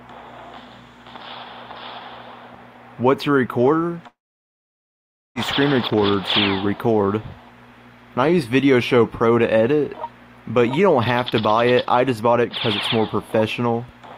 What's your recorder? Screen Recorder to record. And I use Video Show Pro to edit. But you don't have to buy it. I just bought it because it's more professional.